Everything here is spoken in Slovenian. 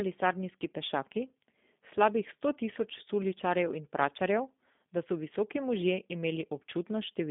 sarnijski pešaki, slabih sto tisoč suličarjev in pračarjev, da so visoki možje imeli občutno